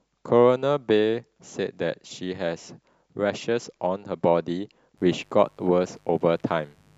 Coroner Bay said that she has rashes on her body which got worse over time